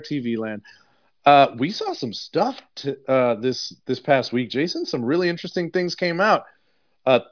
TV land. Uh, we saw some stuff to, uh, this this past week, Jason. Some really interesting things came out. Uh,